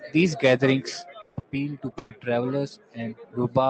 These "gatherings" appeal to both travellers and "rhubarb